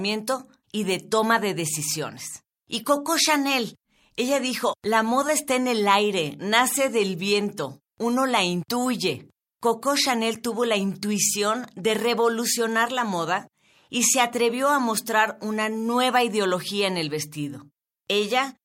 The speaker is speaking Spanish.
pensamiento y de toma de decisiones. Y Coco Chanel, ella dijo, la moda está en el aire, nace del viento, uno la intuye. Coco Chanel tuvo la intuición de revolucionar la moda y se atrevió a mostrar una nueva ideología en el vestido. Ella